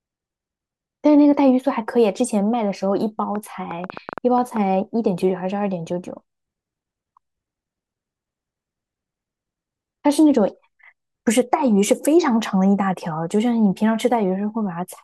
但是那个带鱼酥还可以啊，之前卖的时候一包才一包才一点九九还是二点九九。它是那种不是带鱼是非常长的一大条，就像你平常吃带鱼是会把它裁